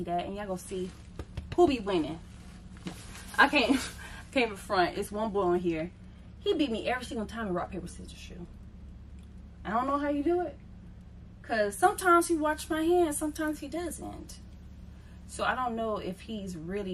that and y'all gonna see who be winning. I can't, came in front. It's one boy on here. He beat me every single time in rock, paper, scissors, shoe. I don't know how you do it because sometimes he watch my hands, sometimes he doesn't. So I don't know if he's really